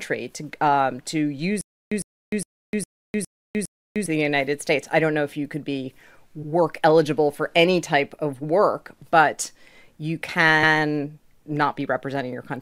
country to, um, to use the United States. I don't know if you could be work eligible for any type of work, but you can not be representing your country